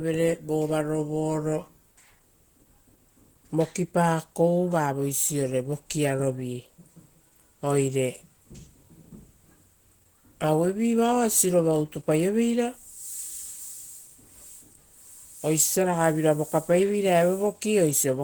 vova rovooro vokipakou vavoisiore vokiarovi. Oire auevi vao oa sirova uutupaioveira, oisio osia osiaragavira vokapaiveira evo voki.